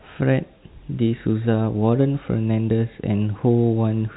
Fred De Souza Warren Fernandez and Ho Wan